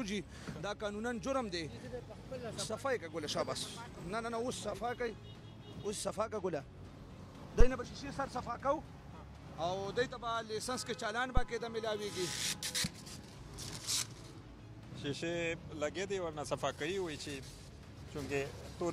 کوجی دا قانونن جرم دی صفای کا ګوله شاباس نه نه نه اوس صفا کوي اوس صفا کا ګوله دینه به شیشه سر صفا کو او دای ته به لیسنس کې چالان به کې د ملاويږي شیشه لګې دی ورنه صفا کوي وای چې چونګه تور